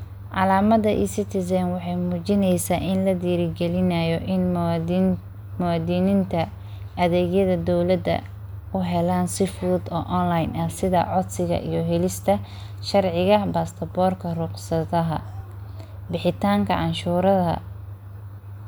calamada E citizen waxay mujineysa in ladiragalinayo in muwadininta adegyada dowlada u helan si fudud o online ah sidha codsiga iyo helista sharciga passportka ruqsadaha , bixitanka canshuraha